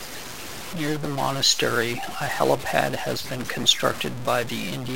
Near the monastery, a helipad has been constructed by the Indian